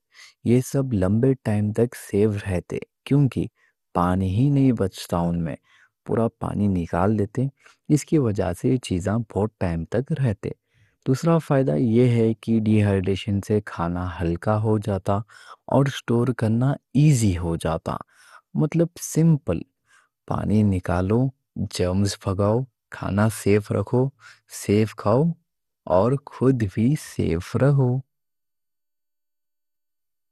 یہ سب لمبے ٹائم تک سیف رہتے۔ کیونکہ پانی ہی نہیں بچتا۔ ان میں پورا پانی نکال لیتے، اس وجہ سے یہ چیزیں بہت ٹائم تک رہتی۔ دوسرا فائدہ یہ ہے کہ ڈی ہائڈریشن سے کھانا ہلکا ہو جاتا اور سٹور کرنا ایزی ہو جاتا۔ مطلب سمپل پانی نکالو جرمز بھگاؤ کھانا سیف رکھو سیف کھاؤ اور خود بھی سیف رکھو خود بھی سیف رکھو